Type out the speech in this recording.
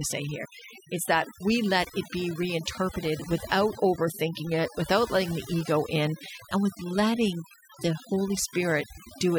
say here. It's that we let it be reinterpreted without overthinking it, without letting the ego in, and with letting the Holy Spirit do